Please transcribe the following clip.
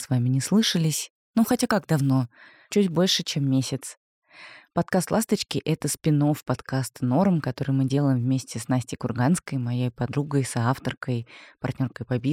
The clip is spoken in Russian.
с вами не слышались. Ну, хотя как давно? Чуть больше, чем месяц. Подкаст «Ласточки» — это спин подкаст «Норм», который мы делаем вместе с Настей Курганской, моей подругой, соавторкой, партнеркой по